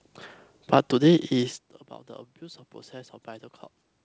but today it's about the abuse of the process by the court